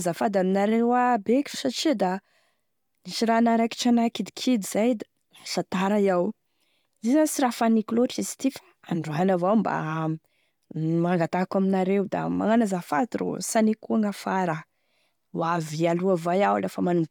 azafady aminareo aby eky satria da misy raha naharaikitry ana eky zay kidikidy da lasa tara iaho, izy io zany sy raha faniko loatra izy ty fa androany avao mba gn'angatahako aminareo da magnano azafady ro tsy haniko koa gn'afara, ho avy aloha avao iaho lafa manomboky